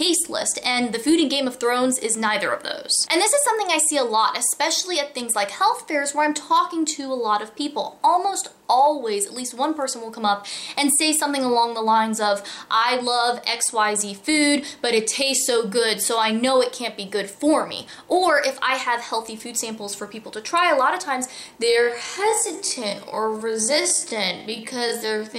tasteless and the food in Game of Thrones is neither of those. And this is something I see a lot, especially at things like health fairs where I'm talking to a lot of people. Almost always at least one person will come up and say something along the lines of, I love XYZ food, but it tastes so good, so I know it can't be good for me. Or if I have healthy food samples for people to try, a lot of times they're hesitant or resistant because they're